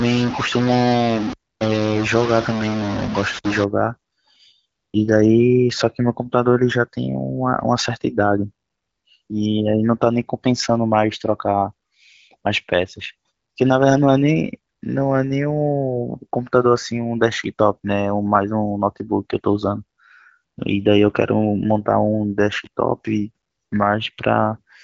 também costumo eh, jogar também, né? Eu gosto de jogar. E daí, só que meu computador ele já tem uma, uma certa idade, e aí não tá nem compensando mais trocar as peças. Porque, na verdade, não é nem, não é nem um computador assim, um desktop, né? É Um, mais um notebook que eu tô usando. E daí eu quero montar um desktop mais para